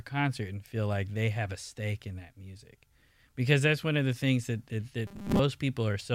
concert and feel like they have a stake in that music. Because that's one of the things that, that, that most people are so